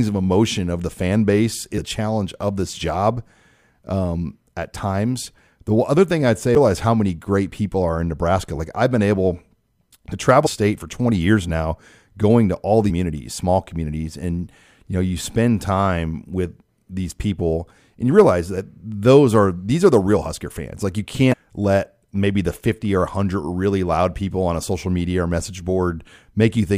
of emotion of the fan base is the challenge of this job um, at times. The other thing I'd say realize how many great people are in Nebraska. Like I've been able to travel state for 20 years now, going to all these communities, small communities, and you know you spend time with these people, and you realize that those are these are the real Husker fans. Like you can't let maybe the 50 or 100 really loud people on a social media or message board make you think